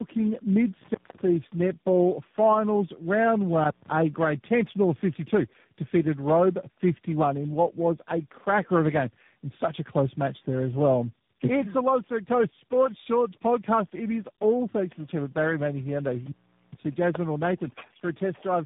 talking mid southeast netball finals round one A grade Tantanoola 52 defeated Robe 51 in what was a cracker of a game and such a close match there as well. It's the Limestone Coast Sports Shorts podcast. It is all thanks to the team at Barry Maney Hyundai. You see Jasmine or Nathan for a test drive